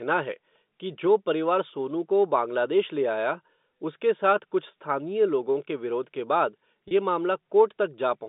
कहना है, कि जो परिवार सोनू को बांग्लादेश ले आया, उसके साथ कुछ स्थानीय लोगों के विरोध के बाद, ये मामला कोर्ट तक जा